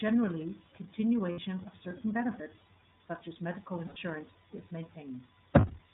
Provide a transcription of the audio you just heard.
Generally, continuation of certain benefits, such as medical insurance, is maintained.